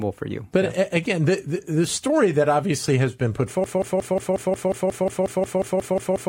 for you. But yeah. again, the, the, the story that obviously has been put forward